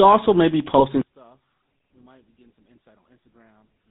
also may be posting stuff. We might be getting some insight on Instagram. Mm-hmm.